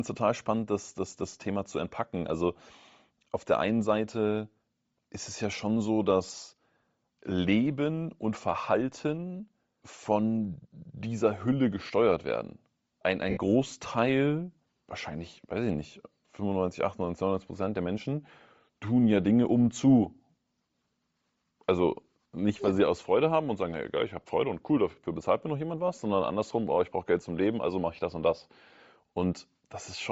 total spannend das, das, das Thema zu entpacken. Also auf der einen Seite ist es ja schon so, dass Leben und Verhalten von dieser Hülle gesteuert werden. Ein, ein Großteil, wahrscheinlich, weiß ich nicht, 95, 98, 99 Prozent der Menschen tun ja Dinge um zu. Also nicht, weil sie aus Freude haben und sagen, hey, geil, ich habe Freude und cool, dafür bezahlt mir noch jemand was, sondern andersrum, oh, ich brauche Geld zum Leben, also mache ich das und das. Und das ist